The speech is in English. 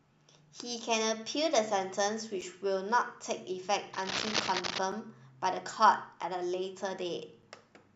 he can appeal the sentence which will not take effect until confirmed by the court at a later date